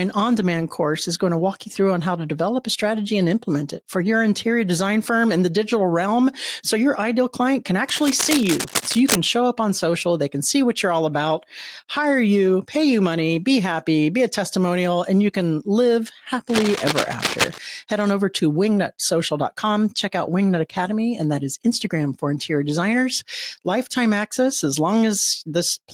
on demand course, is going to walk you through on how to develop a strategy and implement it for your interior design firm in the digital realm so your ideal client can actually see you. So you can show up on social, they can see what you're all about, hire you, pay you money, be happy, be a testimonial, and you can live happily ever after. Head on over to wingnutsocial.com, check out Wingnut Academy, and that is Instagram for interior designers. Lifetime access as long as this